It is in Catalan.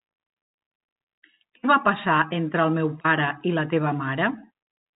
Què va passar entre el meu pare i la teva mare?